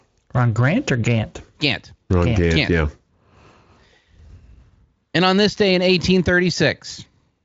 Ron Grant or Gant? Gant. Ron Gant, Gant, Gant. yeah. And on this day in 1836,